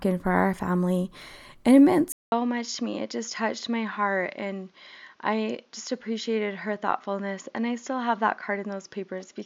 and for our family. And it meant so much to me. It just touched my heart. And I just appreciated her thoughtfulness. And I still have that card in those papers